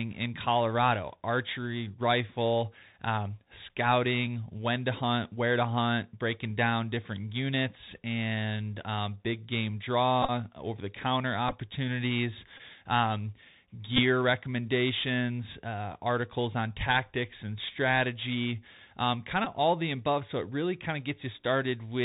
in Colorado archery, rifle, um, scouting, when to hunt, where to hunt, breaking down different units and um, big game draw, over the counter opportunities. Um, gear recommendations, uh, articles on tactics and strategy, um, kind of all the above. So it really kind of gets you started